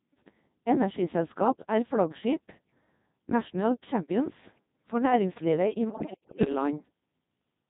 Energiselskap er flaggskip, «national champions», for næringslivet i mange EU-land.